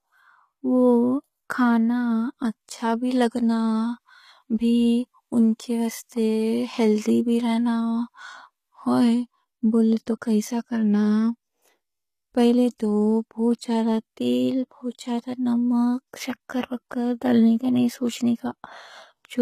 وہ کھانا اچھا بھی لگنا، بھی ان کے ساتھ ہیلتھی بھی رہنا۔ ہوئے، بولے تو کیسا کرنا؟ پہلے تو بہت زیادہ تیل، بہت زیادہ نمک، شکر ڈالنے کا نہیں، سوچنے کا۔ جو